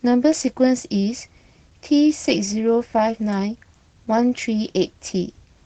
Number Sequence is T six zero five nine one three eight T